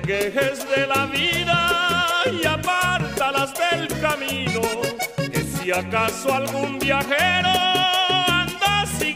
quejes de la vida y apártalas del camino. Que si acaso algún viajero anda